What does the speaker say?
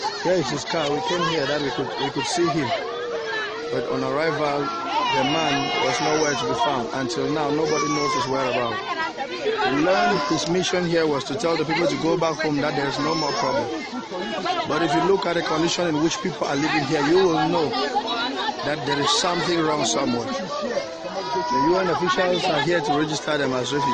Here is his car. We came here that we could we could see him but on arrival, the man was nowhere to be found. Until now, nobody knows his whereabouts. We learned his mission here was to tell the people to go back home that there is no more problem. But if you look at the condition in which people are living here, you will know that there is something wrong somewhere. The UN officials are here to register them as